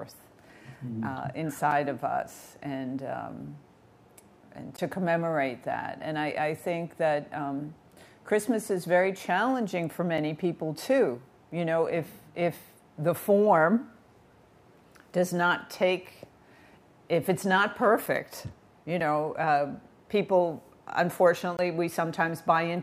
birth mm-hmm. uh, inside of us, and, um, and to commemorate that. And I, I think that um, Christmas is very challenging for many people, too you know, if, if the form does not take, if it's not perfect, you know, uh, people, unfortunately, we sometimes buy into